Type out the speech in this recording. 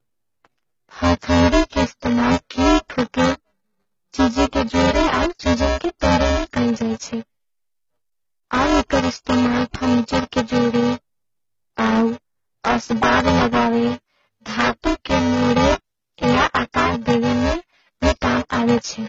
हथोड़ी के इस्तमाल कील ठोके चीजे के जोड़े आउ। चीजन के तोड़े में कल जाईछे आउ एकर इस्तमाल। फ़नीचर के जोड़े आउ असबाब लगावे धातु के मोडे। या अकार देवे में भी काम आवेच्छे